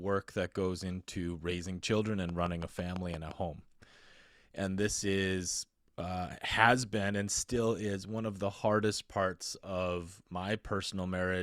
work that goes into raising children and running a family and a home. And this is uh, has been and still is one of the hardest parts of my personal marriage